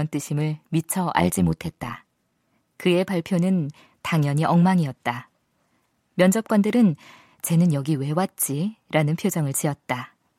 뜻임을 미처 알지 못했다. 그의 발표는 당연히 엉망이었다. 면접관들은 쟤는 여기 왜 왔지? 라는 표정을 지었다.